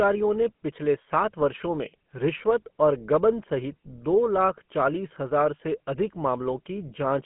अधिकारियों ने पिछले सात वर्षों में रिश्वत और गबन सहित दो लाख चालीस हजार से अधिक मामलों की जाँच